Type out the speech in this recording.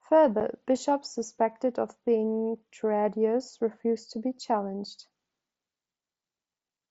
Further, bishops suspected of being traditores refused to be challenged.